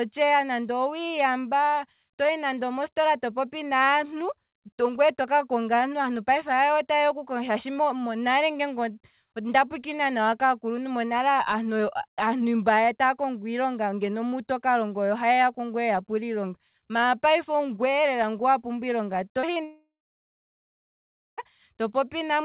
kutya owiiyamba, tohi nande omositola to popi naantu, ongweye toka konga aantu, aantu hayo tayeya oku kukonga shaashi monale ngele onda pwiikina kaakuluntu monale aantu mba yiilonga hu to kalonga oyo haheya kungweye ya pule iilonga, maala payife ongweye lela ngu wapumbwa iilonga, tohi to popi na